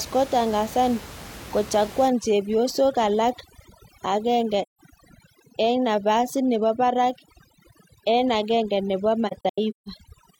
kotangasan kojakuan chepyosos alak aeng'et ik nafasit nebo barak ik akenge nebo Mataifa.